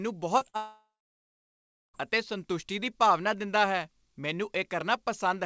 ਮੈਨੂੰ ਬਹੁਤ ਅਤੇ ਸੰਤੁਸ਼ਟੀ ਦੀ ਭਾਵਨਾ ਦਿੰਦਾ ਹੈ। ਮੈਨੂੰ ਇਹ ਕਰਨਾ ਪਸੰਦ